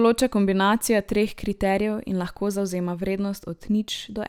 določa kombinacija treh kriterijev in lahko zavzema vrednost od nič do